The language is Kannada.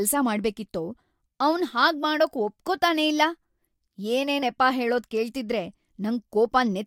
ಕೆಲ್ಸ ಮಾಡ್ಬೇಕಿತ್ತೋ ಅವ್ನ್‌ ಹಾಗ್ಮಾಡೋಕ್‌ ಒಪ್ಕೊತಾನೇ ಇಲ್ಲ, ಏನೇನೋ ನೆಪ ಹೇಳೋದ್‌ ಕೇಳ್ತಿದ್ರೆ‌ ನಂಗ್‌ ಕೋಪ